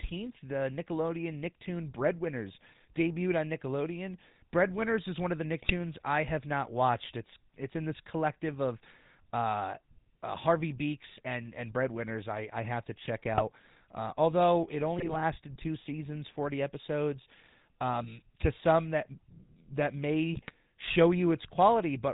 the Nickelodeon Nicktoon Breadwinners debuted on Nickelodeon. Breadwinners is one of the Nicktoons I have not watched. It's it's in this collective of uh, uh, Harvey Beaks and and Breadwinners I I have to check out. Uh, although it only lasted two seasons, forty episodes. Um, to some that that may show you its quality, but